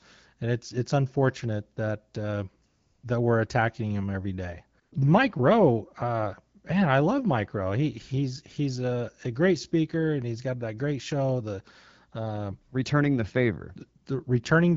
and it's it's unfortunate that uh, that we're attacking them every day. Mike Rowe, uh, man, I love Mike Rowe. He he's he's a, a great speaker, and he's got that great show. The uh, returning the favor. The, the, returning